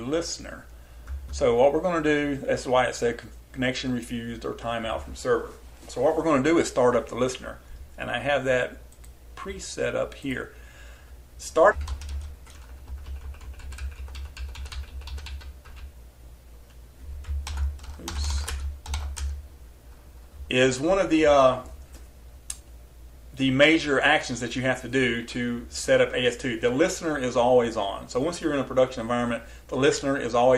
listener. So what we're going to do, that's why it said connection refused or timeout from server. So what we're going to do is start up the listener. And I have that preset up here. Starting is one of the uh, the major actions that you have to do to set up AS2. The listener is always on. So once you're in a production environment, the listener is always